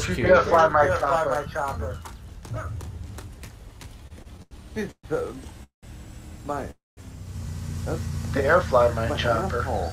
HQ. You gotta fly my chopper. chopper. Dude, the, my... the air fly my, my chopper.